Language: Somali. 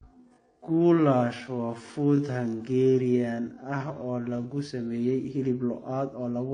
Goulash waa fuud Hungarian ah oo lagu sameeyay hilib lo'aad oo lagu